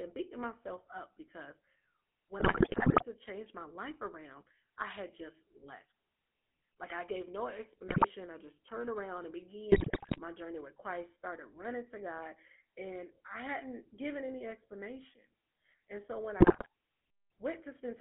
been beating myself up because when I decided to change my life around, I had just left. Like I gave no explanation. I just turned around and began my journey with Christ, started running to God, and I hadn't given any explanation. And so when I went to spend